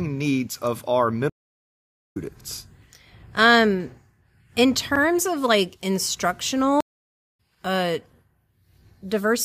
needs of our middle students? Um, in terms of like instructional uh, diversity,